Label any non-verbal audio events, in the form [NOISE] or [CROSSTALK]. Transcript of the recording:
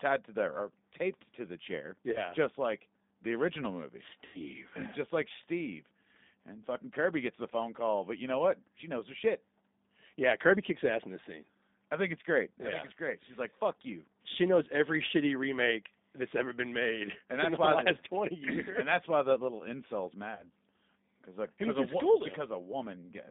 tied to the or taped to the chair. Yeah. Just like the original movie. Steve. Just like Steve. And fucking Kirby gets the phone call, but you know what? She knows her shit. Yeah, Kirby kicks ass in this scene. I think it's great. I think it's great. She's like, "Fuck you." She knows every shitty remake that's ever been made, and [LAUGHS] that's in the why last the, twenty years. [LAUGHS] And that's why that little incel's mad. Because a, he's just a, because a woman